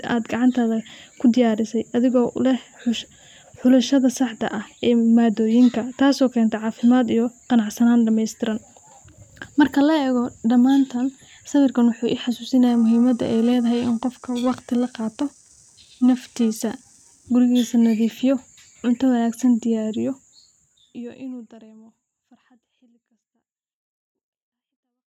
gacanta lagu diyarise athigo u leh fulishaada saxda eh oo cunoyinka tas oo kenta cafimaad iyo qanacsanan damestiran, marka laego damanta wuxuu I xasusinaya muhiimaada waqti laqato naftisa dulmi laqato cunta wanagsan diyariyo iyo in u daremo farxaad hata